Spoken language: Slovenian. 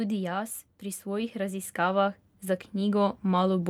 tudi jaz pri svojih raziskavah za knjigo malo bolj